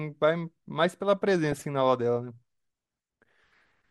vai mais pela presença, assim, na aula dela, né?